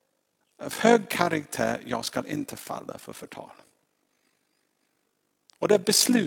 av hög karaktär, jag ska inte falla för förtal. Och det beslut